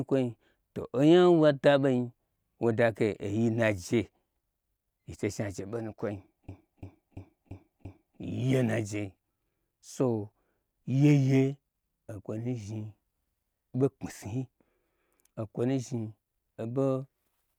nukwoi to onya nwoda ɓenyi wodage yiye najei yito zhni aje ɓonu kwoim yiye najei so yeye okwonu zhni ɓo kpmi snui, okwo nu zhni n